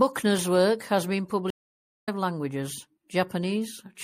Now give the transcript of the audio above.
Buckner's work has been published languages: Japanese,